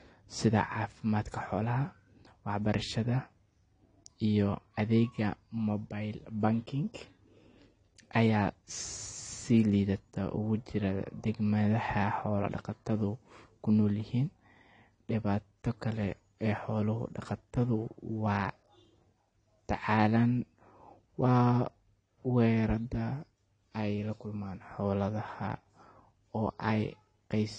sida caafimaadka xoolaha, waxbarashada, iyo adeegga mobile banking ayaa si liidata uga jira deegaannada xoolo-dhaqatadu ku nool yihiin. Dhibaatada kale ee xoolo-dhaqatadu la tacaalaan waa weerarrada ay la kulmaan xoolahooda oo ay u